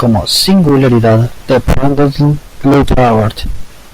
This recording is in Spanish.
como "Singularidad de Prandtl-Glauert".